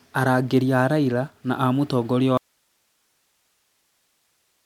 Arangĩri a Raila na a mũtongoria